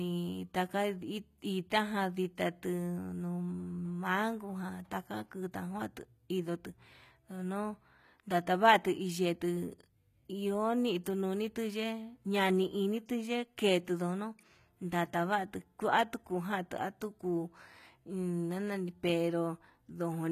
taka itá jan dita ndi nuu banco ján kuta kuandu iduu tuu nonu ndatavatu yetuu iho dituu noni tuyee, ñani ini tuu ye'e yetudono ndadavatu kuatu kuvatu kuu emm nanani pero ndojoni